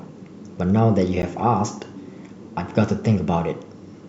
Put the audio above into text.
but now that you have asked I've got to think about it